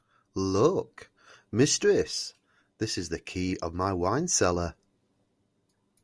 Look, mistress, this is the key of my wine-cellar.